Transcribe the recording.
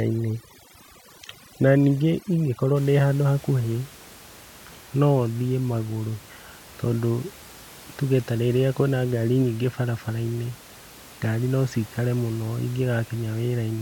wĩra-inĩ, na ningĩ ingĩkorwo ndĩ handũ hakuhĩ no thiĩ magũrũ tondũ tuge ta rĩrĩa kwĩna ngari nyingĩ barabara-inĩ, ngari no cikare mũno ingĩgakinya wĩra-inĩ,